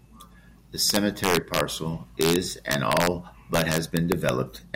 The cemetery parcel is and all but has been developed